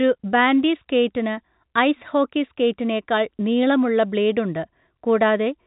bandy സ്കേറ്റിന് ice hockey സ്കേറ്റിനേക്കാൾ നീളമുള്ള ബ്ലേഡുണ്ട്, കൂടാതെ